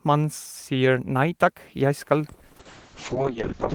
Nei takk, jeg skal få hjelp av